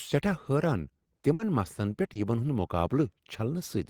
سیٹھاہ حیران تمن مسلن پیٹھ یمن ہُند مقابلہ چھلنہٕ سۭتۍ